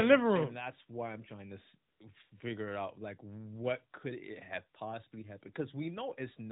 and, living room. And that's why I'm trying to figure it out like what could it have possibly happened because we know it's